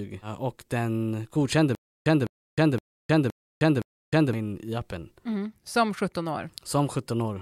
eh, och den godkände in i appen. Mm. Som 17 år? Som 17 år.